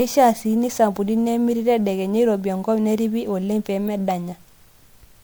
Keishaa sii neisampuni nemiri tedekenya eirobi enkop nerripi oleng pee medanya.